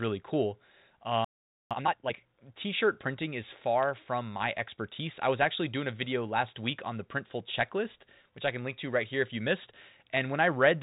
really cool. Uh, I'm not like t-shirt printing is far from my expertise. I was actually doing a video last week on the Printful checklist, which I can link to right here if you missed. And when I read